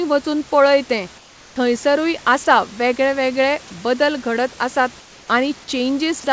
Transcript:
वचून पळय तें, थंयसरूय आसा वेगळे वेगळे बदल घडत आसात आनी चेंजीस